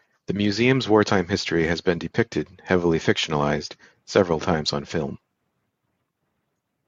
The museum's wartime history has been depicted, heavily fictionalized, several times on film.